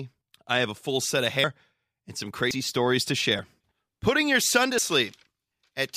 I have a full set of hair and some crazy stories to share. Putting your son to sleep at